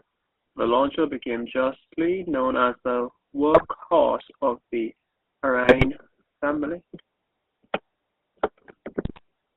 The launcher became justly known as the "workhorse" of the Ariane family.